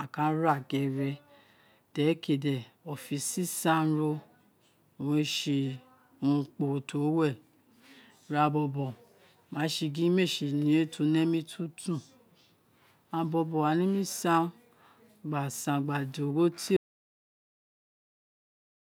ka ra gẹre, dẹrē keē dẹ o fọ sisan ro, ovoun rē urun to wu we, ira bo̱bo o ma se gin méè sè oniye ti one emi tun tun aghan bobo aghan nemi san gba san gba da ogho tie,